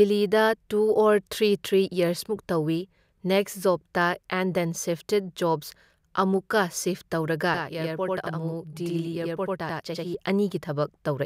ꯗꯤꯜꯂꯤꯗ two or three three ꯌꯔꯁꯃꯨꯛ ꯇꯧꯢ ꯅꯦꯛꯁ ꯖꯣꯞꯇ ꯑꯦꯟ ꯗꯦꯟ ꯁꯤꯐꯇꯦꯗ ꯖꯣꯕꯁ ꯑꯃꯨꯛꯀ ꯁꯤꯐ ꯇꯧꯔꯒ ꯑꯦꯔꯄꯣꯔꯠꯇ ꯑꯃꯨꯛ ꯗꯤꯜꯂꯤ ꯑꯦꯔꯄꯣꯔꯠꯇ ꯆꯍꯤ ꯑꯅꯤꯒꯤ ꯊꯕꯛ ꯇꯧꯔꯛꯢ꯫